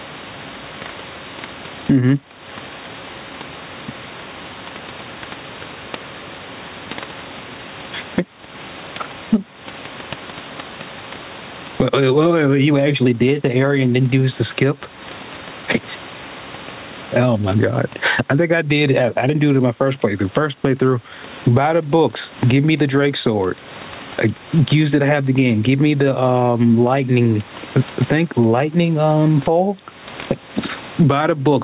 hmm Well, well, well, you actually did the area and then used the skip. Oh my God. I think I did. I, I didn't do it in my first playthrough. First playthrough, buy the books. Give me the Drake sword. Uh, use it to have the game. Give me the um lightning. I think lightning um pole. Buy the books